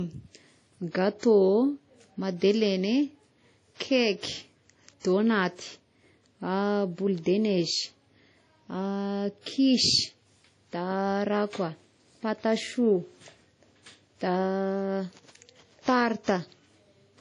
gatô ôh, madelegny eh, cake, dônaty, boule de neige ih, kisy, da raha koa pataso, da tarta.